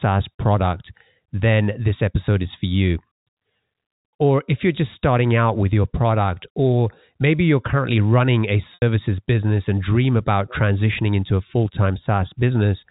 SaaS product, then this episode is for you or if you're just starting out with your product, or maybe you're currently running a services business and dream about transitioning into a full time SaaS business,